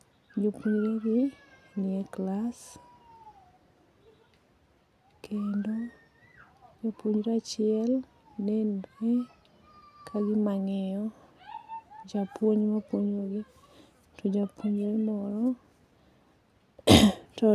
Jopuonjre gi nie klas kendo japuonjre achiel nenre kagima ngiyo japuonj mapuojogi to japuonjre moro to